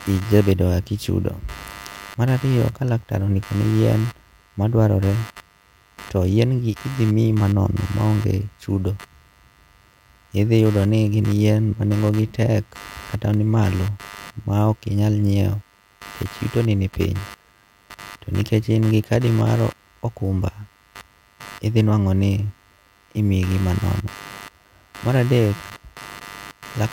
ijabedoga ka ichudo. Marariyo ka laktar ondikoni yien madwarore to yiengi ithimiyi manono maonge' chudo, ithiyudi ni gin yien manengo'gi tek kata nimalo ma ok inyal nyiewo nikech yutoni ni piny to nikech ingi kadi mar okumba ithi nwango' ni imiyigi manono. Maradek